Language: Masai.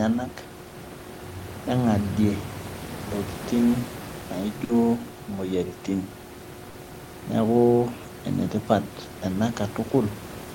enyenak nengadie ntokitin naijo moyiaritin neaku enetipa ena katukul